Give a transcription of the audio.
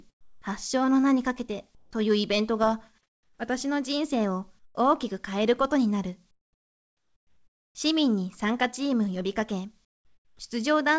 発祥の名にかけてというイベントが、私の人生を大きく変えることになる。市民に参加チーム呼びかけ、出場団